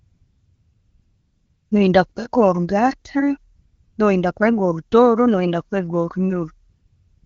ki, noyenda kwega oruganda, noyenda kwega orutooro, no'yenda kwega orunyoro.